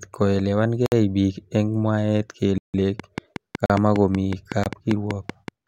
koelewankei bik eng mwaet kele kamakomi kab kirwok